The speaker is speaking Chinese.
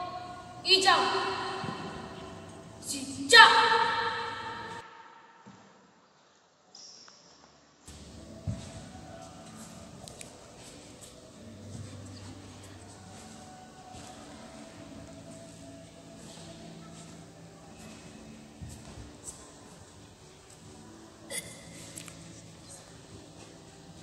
一招，起招。